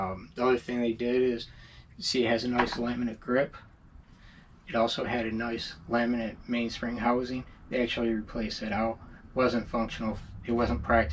Um, the other thing they did is, see it has a nice alignment of grip. It also had a nice laminate mainspring housing. They actually replaced it out. wasn't functional. It wasn't practical